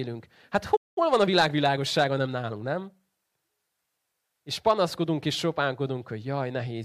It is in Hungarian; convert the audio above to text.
élünk? Hát hol van a világ világossága, nem nálunk, nem? És panaszkodunk és sopánkodunk, hogy jaj, nehéz